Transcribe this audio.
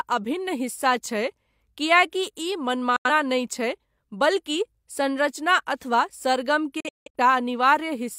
अभिन्न हिस्सा छै, कियैकि ई मनमाना नहि छै, बल्कि संरचना अथवा सरगम के एकटा अनिवार्य